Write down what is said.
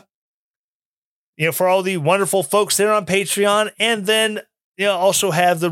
you know for all the wonderful folks there on Patreon, and then you know, also have the